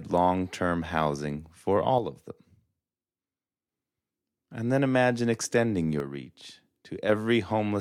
long term housing for all of them. And then imagine extending your reach to every homeless